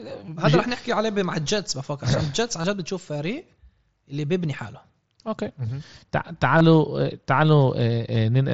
هذا رح نحكي عليه مع الجيتس بفكر عشان الجيتس عن جد بتشوف فريق اللي بيبني حاله اوكي تعالوا تعالوا آه، آه، ننقل